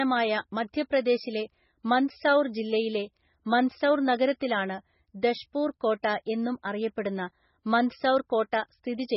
മധ്യപ്രദേശിലെ മന്ദ്‌സൗർ ജില്ലയിലെ മന്ദ്‌സൗർ നഗരത്തിലാണ് ദഷ്പൂർ കോട്ട എന്നും അറിയപ്പെടുന്ന മന്ദ്‌സൗർ കോട്ട സ്ഥിതി